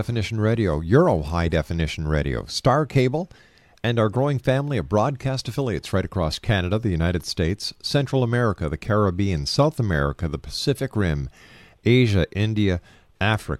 Definition Radio, Euro High Definition Radio, Star Cable, and our growing family of broadcast affiliates right across Canada, the United States, Central America, the Caribbean, South America, the Pacific Rim, Asia, India, Africa,